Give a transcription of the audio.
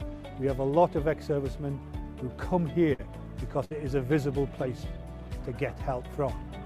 we have a lot of ex-servicemen who come here because it is a visible place to get help from.